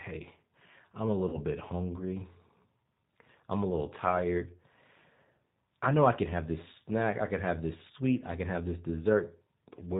hey, I'm a little bit hungry. I'm a little tired. I know I can have this snack, I can have this sweet, I can have this dessert. Where